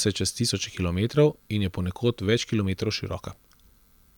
se čez tisoče kilometrov in je ponekod več kilometrov široka.